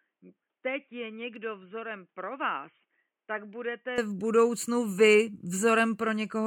teď je někdo vzorem pro vás, tak budete v budoucnu vy vzorem pro někoho